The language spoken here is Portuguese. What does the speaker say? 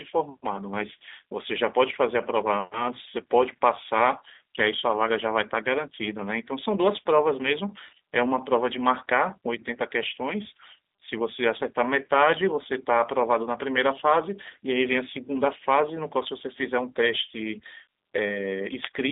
de formado, mas você já pode fazer a prova antes, você pode passar, que aí sua vaga já vai estar garantida, né? Então, são duas provas mesmo. É uma prova de marcar, com 80 questões. Se você acertar metade, você está aprovado na primeira fase, e aí vem a segunda fase, no qual, se você fizer um teste é, escrito,